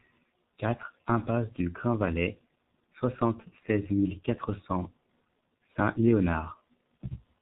quatre impasse du Grainvallet, soixante-seize mille quatre cents Saint-Léonard